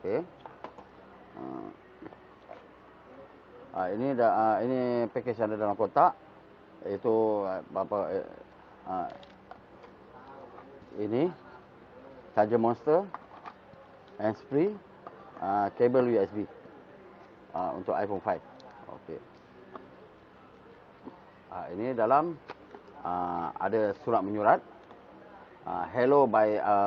okey uh, ini dah uh, ini package yang ada dalam kotak itu uh, apa uh, ini charger monster and spring uh, cable USB uh, untuk iPhone 5. Okey. Uh, ini dalam uh, ada surat menyurat uh, hello by uh,